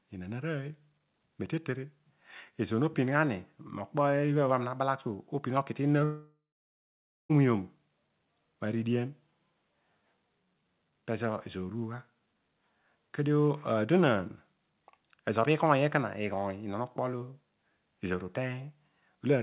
inon aroiy meti etere ezor no pingha ni mokpo ibha bho aami na balagh suo opin oki tinon oweom maridian. pezo ezor urugh gha ezobho ighoiy ekana, ighoiy ni non okpo lo ezor uteiy ilo